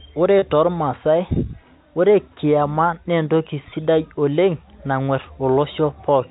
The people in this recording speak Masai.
Ore toormasai, ore kiama naa entoki sidai oleng nangwar olosho pookin